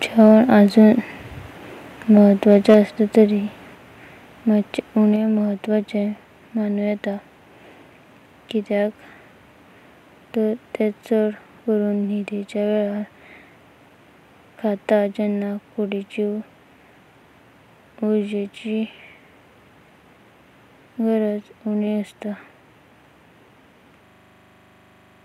दिसतात जाल्यार डबकी उडोवाचीं।